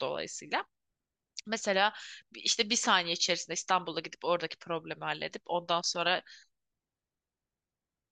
dolayısıyla. Mesela bir- işte bir saniye içerisinde İstanbul'a gidip oradaki problemi halledip ondan sonra